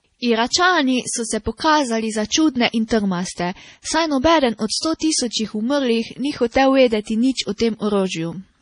Iračani so se pokazali za čudne in trmaste, saj nobeden od stotisočih umrlih ni hotel vedeti nič o tem orožju.